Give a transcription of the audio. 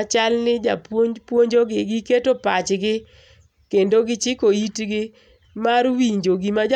machal ni japuonj puonjogi, giketo pachgi kendo gichiko itgi mar winjo gima